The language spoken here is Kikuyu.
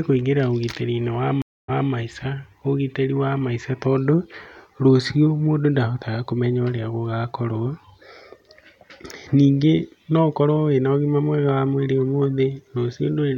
kũingĩra ũgitĩri-inĩ wa maica, ũgitĩri wa maica tondũ rũcio mũndũ ndahotaga kũmenya ũrĩa gũgakorwo, ningĩ no ũkorwo wĩ na ũgima mwega wa mwĩrĩ ũmũthĩ, rũcio ndũrĩ